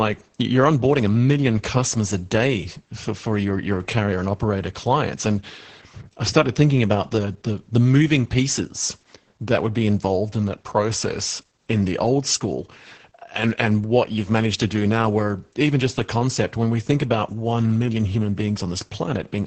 like you're onboarding a million customers a day for, for your, your carrier and operator clients. And I started thinking about the, the, the moving pieces that would be involved in that process in the old school and and what you've managed to do now where even just the concept when we think about 1 million human beings on this planet being